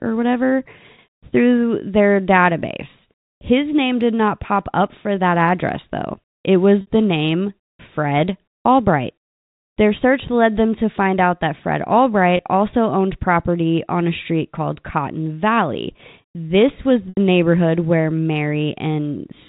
or whatever, through their database. His name did not pop up for that address, though. It was the name Fred Albright. Their search led them to find out that Fred Albright also owned property on a street called Cotton Valley, this was the neighborhood where Mary and